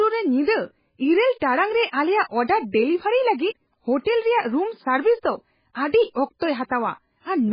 ᱨᱮ ᱧᱤᱫᱟᱹ ᱘ ᱴᱟᱲᱟᱝ ᱨᱮ ᱟᱞᱮᱭᱟᱜ ᱚᱰᱟᱨ ᱰᱮᱞᱤᱵᱷᱟᱨᱤᱭ ᱞᱟᱹᱜᱤᱫ ᱦᱳᱴᱮᱞ ᱨᱮᱭᱟᱜ ᱨᱩᱢ ᱥᱟᱨᱵᱷᱤᱥ ᱫᱚ ᱟᱹᱰᱤ ᱚᱠᱛᱚᱭ ᱦᱟᱛᱟᱣᱟ ᱟᱨ